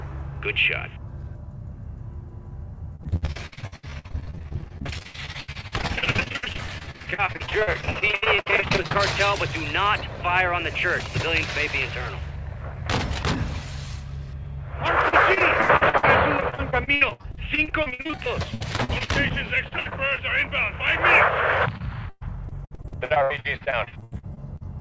Good shot. Down at the church. Copy, church. TV, engage those cartel, but do not fire on the church. Civilians may be internal. Marino. Cinco minutos. extract birds are inbound. Five minutes. That RPG's down.